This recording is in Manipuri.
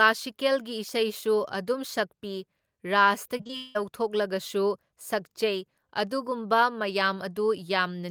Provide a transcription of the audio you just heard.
ꯀ꯭ꯂꯥꯁꯤꯀꯦꯜꯒꯤ ꯏꯁꯩꯁꯨ ꯑꯗꯨꯝ ꯁꯛꯄꯤ, ꯔꯥꯁꯇꯒꯤ ꯂꯧꯊꯣꯛꯂꯒꯁꯨ ꯁꯛꯆꯩ, ꯑꯗꯨꯒꯨꯝꯕ ꯃꯌꯥꯝ ꯑꯗꯨ ꯌꯥꯝꯅ